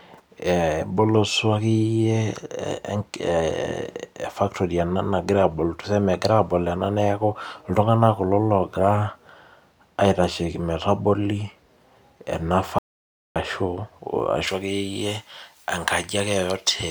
eboloto akeyiyie ee factory nagirai abol ena neeku iltung'ana kulo logira aitasheki metaboli ena ashu ekeyieyie enkaji akeyie yoyote